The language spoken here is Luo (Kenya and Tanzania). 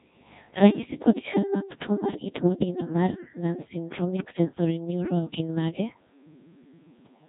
ranyisi kod chal mag tuo mar it modino mar nonsyndromic sensorineural gin mage?